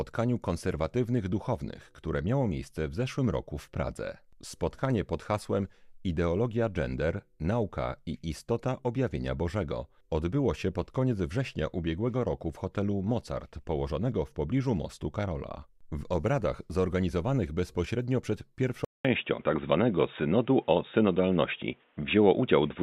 spotkaniu konserwatywnych duchownych, które miało miejsce w zeszłym roku w Pradze. Spotkanie pod hasłem Ideologia gender, nauka i istota objawienia Bożego odbyło się pod koniec września ubiegłego roku w hotelu Mozart, położonego w pobliżu mostu Karola. W obradach zorganizowanych bezpośrednio przed pierwszą częścią tzw. Tak synodu o synodalności wzięło udział